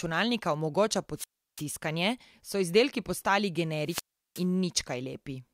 računalnika omogoča tiskanje, so izdelki postali generični in nič kaj lepi.